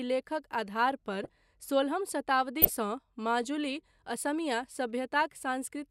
अभिलेखक आधार पर सोलहम शताब्दीसँ माजुली असमिया सभ्यताक सांस्कृतिक